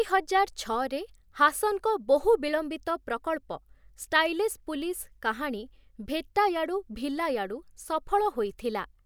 ଦୁଇହଜାର ଛଅରେ, ହାସନ୍‌ଙ୍କ ବହୁ-ବିଳମ୍ବିତ ପ୍ରକଳ୍ପ, ଷ୍ଟାଇଲିଶ୍ ପୁଲିସ କାହାଣୀ 'ଭେଟ୍ଟାୟାଡୁ ଭିଲାୟାଡୁ' ସଫଳ ହୋଇଥିଲା